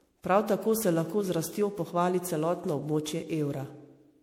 Prav tako se lahko z rastjo pohvali celotno območje evra.